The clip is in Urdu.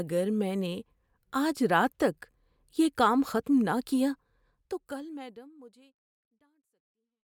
اگر میں نے آج رات تک یہ کام ختم نہ کیا تو کل میڈم مجھے ڈانٹ سکتی ہیں۔